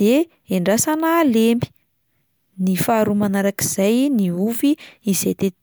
de endrasana halemy, ny faharoa manarak'izay ny ovy izay